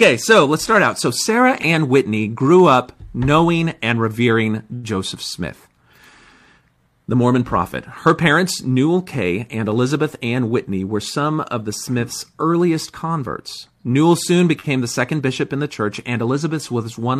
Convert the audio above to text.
okay, so let's start out. So Sarah Ann Whitney grew up knowing and revering Joseph Smith, the Mormon prophet. Her parents, Newell K. and Elizabeth Ann Whitney, were some of the Smiths' earliest converts. Newell soon became the second bishop in the church, and Elizabeth was one